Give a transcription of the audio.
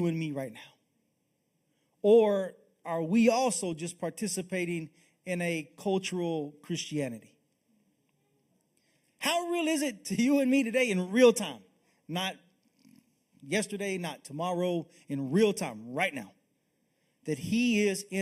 and me right now? Or are we also just participating in a cultural Christianity? How real is it to you and me today in real time? Not yesterday, not tomorrow, in real time, right now, that He is